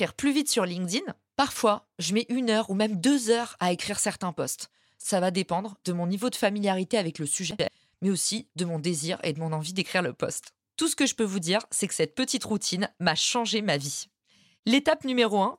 plus vite sur LinkedIn, parfois, je mets une heure ou même deux heures à écrire certains posts. Ça va dépendre de mon niveau de familiarité avec le sujet, mais aussi de mon désir et de mon envie d'écrire le post. Tout ce que je peux vous dire, c'est que cette petite routine m'a changé ma vie. L'étape numéro 1,